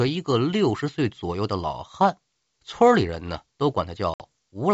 着一个六十岁左右的老汉。村里人呢，都管他叫吴